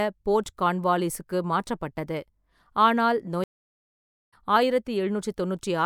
board கான்வாலிஸுக்கு மாற்றப்பட்டது, ஆனால் நோய் ஆயிரத்தி எழுநூற்றி தொண்ணூற்றி